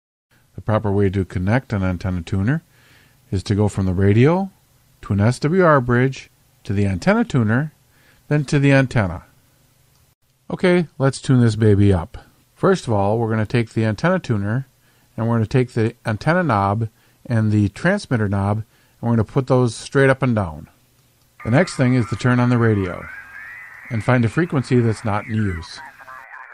The proper way to connect an antenna tuner is to go from the radio to an SWR bridge to the antenna tuner, then to the antenna. Okay, let's tune this baby up. First of all, we're going to take the antenna tuner and we're going to take the antenna knob and the transmitter knob and we're going to put those straight up and down. The next thing is to turn on the radio and find a frequency that's not in use.